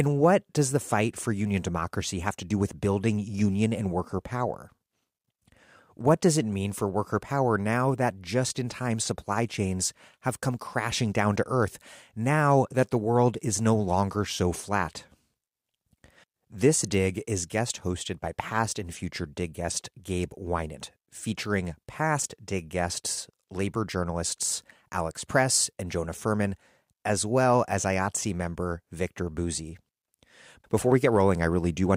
And what does the fight for union democracy have to do with building union and worker power? What does it mean for worker power now that just in time supply chains have come crashing down to earth, now that the world is no longer so flat? This dig is guest hosted by past and future dig guest Gabe Winant, featuring past dig guests, labor journalists Alex Press and Jonah Furman, as well as IATSE member Victor Bouzi. Before we get rolling, I really do want